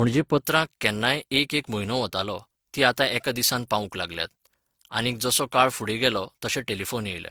म्हणजे पत्रांक केन्नाय एक एक म्हयनो वयतालो, तीं आतां एक दिसांत पावूंक लागल्यांत. आनीक जसो काळ फुडें गेलो तशे टेलिफोन येयले.